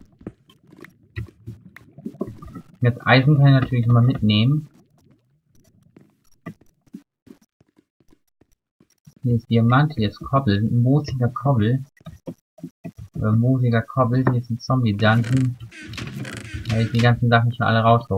Jetzt Eisen kann ich natürlich mal mitnehmen. Hier ist Diamant, hier ist Kobbel, moosiger Kobbel. Oder moosiger Kobbel, hier ist ein Zombie-Dungeon. Da habe ich die ganzen Sachen schon alle rausgeholt.